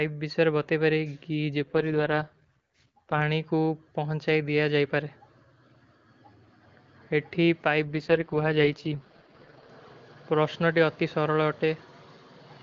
ପାଇବ ବିସର ବତେ ପରେ, ଜିପରୀ ଦ୍ଵାରା ପାଣୀ କୁଛ ପହଁଚାଈ ଦିଯା ଜାଈ ପରେ। ଇଠୀ ପାଇବ ବିସର କୁଛ ଜାଈଚୀ। ପ୍ରୋସ୍ଟନୋଟୀ ଅତୀ ସୋରୋଲ ହୋତେ।